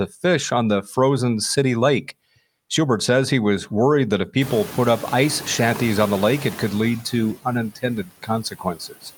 fish on the frozen city lake. Shubert says he was worried that if people put up ice shanties on the lake, it could lead to unintended consequences.